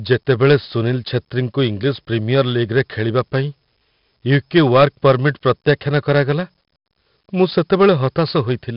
ଯେତେବେଳେ ସୁନୀଲ ଛେତ୍ରୀଙ୍କୁ English premier ଲିଗ୍‌ରେ ଖେଳିବା ପାଇଁ ୟୁ.କେ. ୱାର୍କ ପର୍ମିଟ୍ ପ୍ରତ୍ୟାଖ୍ୟାନ କରାଗଲା, ମୁଁ ସେତେବେଳେ ହତାଶ ହୋଇଥିଲି।